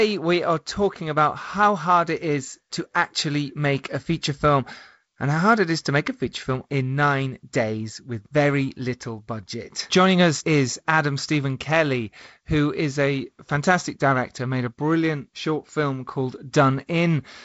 we are talking about how hard it is to actually make a feature film and how hard it is to make a feature film in nine days with very little budget. Joining us is Adam Stephen Kelly, who is a fantastic director, made a brilliant short film called Done In,